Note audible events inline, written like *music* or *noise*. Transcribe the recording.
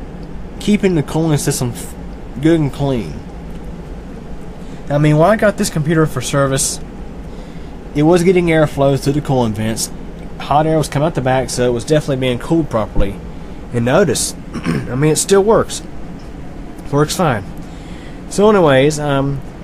keeping the cooling system good and clean. I mean, when I got this computer for service, it was getting airflow through the cooling vents. Hot air was coming out the back, so it was definitely being cooled properly. And notice, *clears throat* I mean, it still works. works fine. So, anyways, um,